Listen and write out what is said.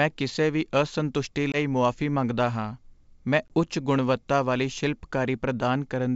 ਮੈਂ ਕਿਸੇ ਵੀ ਅਸੰਤੁਸ਼ਟੀ ਲਈ ਮੁਆਫ਼ੀ ਮੰਗਦਾ ਹਾਂ, ਮੈਂ ਉੱਚ ਗੁਣਵੱਤਾ ਵਾਲੀ ਸ਼ਿਲਪਕਾਰੀ ਪ੍ਰਦਾਨ ਕਰਨ